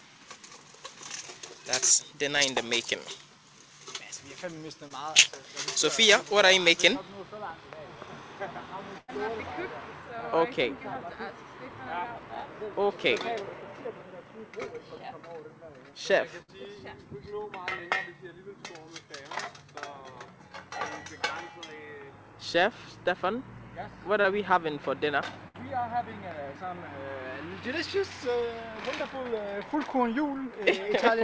That's dinner in the making. Sophia, what are you making? I'm not the cook, so okay. Okay. Chef. Chef. Chef Stefan, yes. what are we having for dinner? we are having uh, some uh, delicious, uh, wonderful full corn Yule Italian